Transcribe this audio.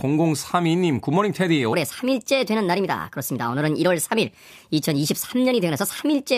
0032님, 굿모닝 테디, 올해 3일째 되는 날입니다. 그렇습니다. 오늘은 1월 3일. 2023년이 되고 나서 3일째